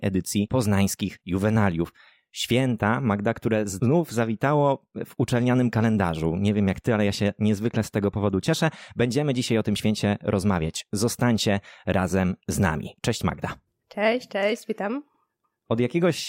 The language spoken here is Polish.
edycji poznańskich juwenaliów święta, Magda, które znów zawitało w uczelnianym kalendarzu. Nie wiem jak ty, ale ja się niezwykle z tego powodu cieszę. Będziemy dzisiaj o tym święcie rozmawiać. Zostańcie razem z nami. Cześć Magda. Cześć, cześć, witam. Od jakiegoś